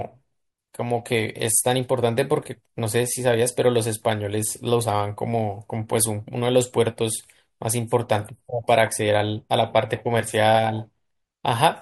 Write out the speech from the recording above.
como que es tan importante porque no sé si sabías, pero los españoles lo usaban como, como pues un- uno de los puertos más importantes como para acceder al, a la parte comercial. Ajá,